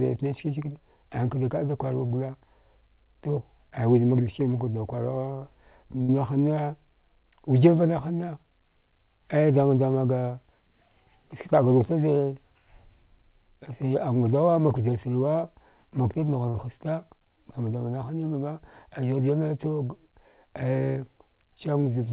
ftnichski kna ankada kada kwarwi gole to aimakda skida makwuda kwara nahanne wujilva nahanne aya damadamaga saktaəga rutaze zai auga dawa makda davvjir luwa maktaz nhuwashasta damadama nahanni vama cheng